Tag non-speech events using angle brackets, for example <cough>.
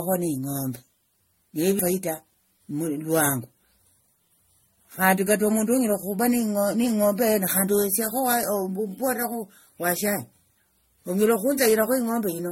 niing'ombe neye faita bwangu khandi kata omundu onyala okhuva neing'ombe eyo ne khandi ohesiakho <hesitation> omumbolerakhu washanje onyala okhuthayirakhu ing'ombe yino